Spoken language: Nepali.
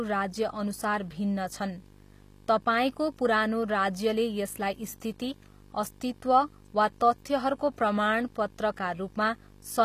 राज्यअनुसार भिन्न छन्, तपाईँको पुरानो राज्यले यसलाई स्थिति, अस्तित्व, वा तथ्यहरूको प्रमाणपत्रका रूपमा